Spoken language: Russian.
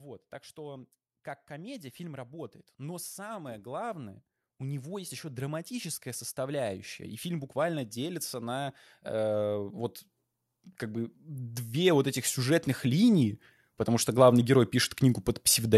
Вот, так что как комедия фильм работает. Но самое главное, у него есть еще драматическая составляющая. И фильм буквально делится на э, вот как бы две вот этих сюжетных линии, потому что главный герой пишет книгу под